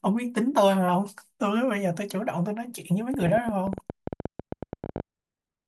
ông biết tính tôi mà không tôi bây giờ tôi chủ động tôi nói chuyện với mấy người đó đâu không